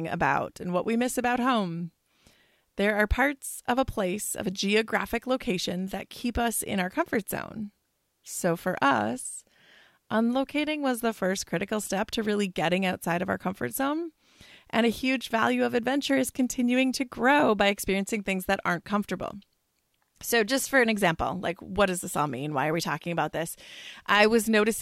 about and what we miss about home. There are parts of a place, of a geographic location, that keep us in our comfort zone. So for us, unlocating was the first critical step to really getting outside of our comfort zone. And a huge value of adventure is continuing to grow by experiencing things that aren't comfortable. So, just for an example, like, what does this all mean? Why are we talking about this? I was noticing,